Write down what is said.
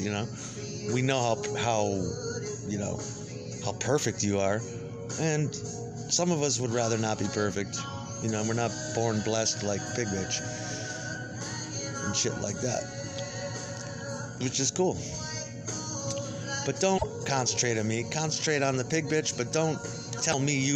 you know. We know how, how you know, how perfect you are. And some of us would rather not be perfect. You know, we're not born blessed like Pig Bitch and shit like that, which is cool. But don't concentrate on me. Concentrate on the pig bitch, but don't tell me